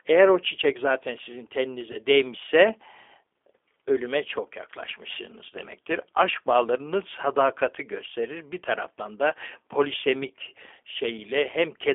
Eğer o çiçek zaten sizin teninize değmişse ölüme çok yaklaşmışsınız demektir. Aşk bağlarının sadakati gösterir. Bir taraftan da polisemik şeyle hem